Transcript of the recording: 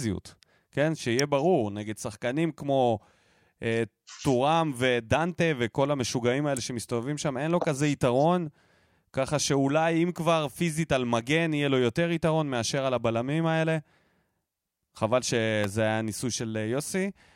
פיזיות, כן? שיהיה ברור, נגד שחקנים כמו אה, טוראם ודנטה וכל המשוגעים האלה שמסתובבים שם, אין לו כזה יתרון, ככה שאולי אם כבר פיזית על מגן יהיה לו יותר יתרון מאשר על הבלמים האלה. חבל שזה היה ניסוי של אה, יוסי.